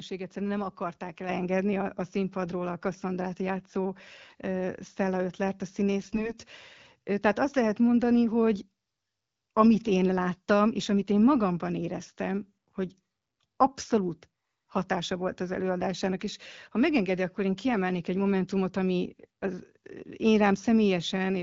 egyszerűen nem akarták leengedni a, a színpadról a Kasszandrát játszó uh, Stella Ötlert, a színésznőt. Uh, tehát azt lehet mondani, hogy amit én láttam, és amit én magamban éreztem, hogy abszolút hatása volt az előadásának, és ha megengedi, akkor én kiemelnék egy momentumot, ami az én rám személyesen, és